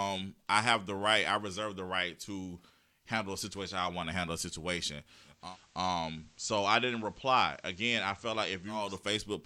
um, I have the right, I reserve the right to handle a situation I want to handle a situation. Um, so I didn't reply. Again, I felt like if you saw the Facebook